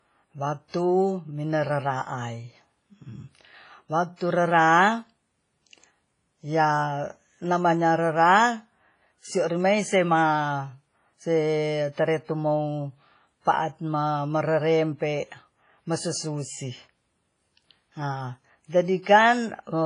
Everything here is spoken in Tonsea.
waktu mine-nera'ai waktu rera ya namanya rera sio remaisi semasetere tumou paatma mererempe mesesusi jadikan